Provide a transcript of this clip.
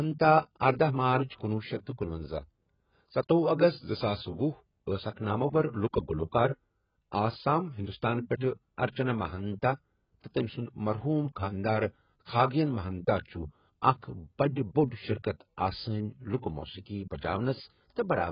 مَہَانتا اردہَ مارٕچ کنُۄہ شیتھ تہٕ کنۄنزہَ ،ستوۄہُ اَگَست زٕساس وُہ أس اَکھ نامور لُکہٕ گلوٗکار آسام ہندوستان پؠٹھہٕ اَرچنا مَہَانتا تہٕ تٕمی سُنٛد مرحوٗم خاندار کھاگیٚن مہانتا چھُ اَکھ بڈ بوڈ شِرکتھ آسٲمی لُکہٕ موٗسیقی بچاونس تہٕ